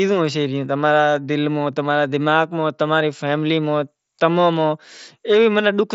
ہوسیں